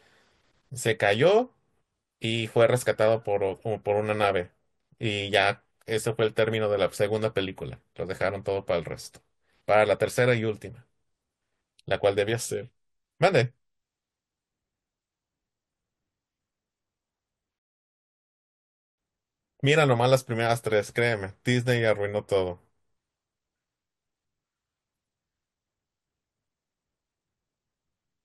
se cayó y fue rescatado por, o- o por una nave. Y ya ese fue el término de la segunda película. Los dejaron todo para el resto. Para la tercera y última, la cual debía ser. Mande, mira nomás las primeras tres, créeme, Disney arruinó todo.